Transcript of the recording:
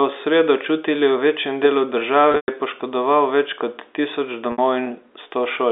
v sredo čutili v večjem delu države, je poškodoval več kot tisoč domov in sto šol.